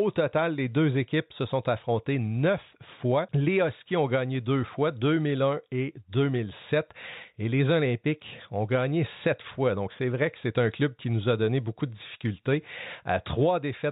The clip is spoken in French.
Au total, les deux équipes se sont affrontées neuf fois. Les Huskies ont gagné deux fois, 2001 et 2007. Et les Olympiques ont gagné sept fois. Donc, c'est vrai que c'est un club qui nous a donné beaucoup de difficultés. À euh, trois défaites